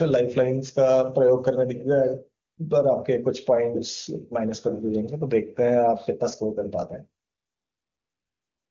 life lines का प्रयोग करने दिख जाएगा पर आपके कुछ पॉइंट्स माइनस कर दिए जाएंगे तो देखते हैं आप कितना स्कोर कर पाते हैं